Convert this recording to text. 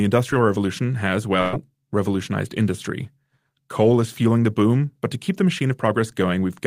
the Industrial Revolution has, well, revolutionized industry. Coal is fueling the boom, but to keep the machine of progress going, we've